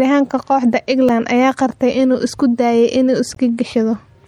Weeraryahanka kooxda England ayaa qirtay inuu isku dayay inuu is-kii gashado.